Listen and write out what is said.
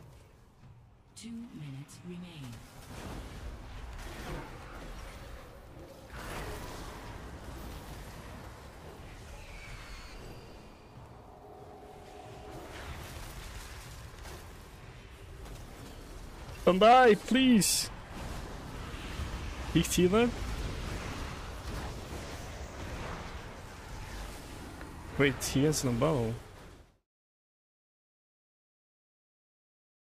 Two minutes remain. Come by, please. Ligt healer. Wait, he has no bow. Kill, kill healer, kill healer.